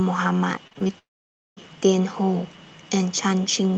Mohamed Richard Tian Hoe and Chan Chin